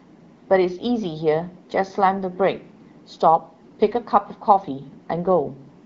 but is easy here just slam the brake stop pick a cup of coffee and go